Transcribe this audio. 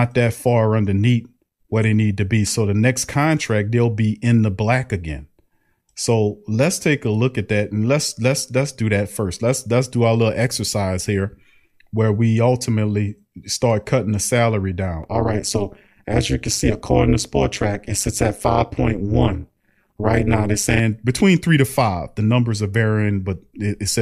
that far underneath where they need to be. So the next contract, they'll be in the black again. So let's take a look at that and let's let's let's do that first. Let's let's do our little exercise here where we ultimately start cutting the salary down. All right, so as you can see, according to Spotrac, it sits at 5.1 right now. They're saying between three to five. The numbers are varying, but it, it said